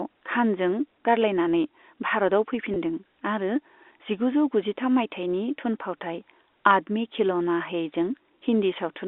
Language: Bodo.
खानजों गारलायनानै भारताव फैफिनदों आरो जिगुजौ गुजिथाम माइथायनि थुनफावथाय 'आदमी खिलौना है'जों हिन्दी सावथुनाव